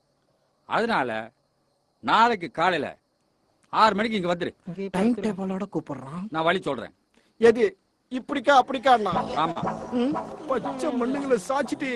அதனால நாளைக்கு காலையில ஆறு மணிக்கு இங்க வந்துரு டைம் டேபிளோட கூப்பிடுறான் நான் வழி சொல்றேன் எது இப்படிக்கா அப்படிக்கா ஆமா பச்சை மண்ணுங்களை சாச்சிட்டே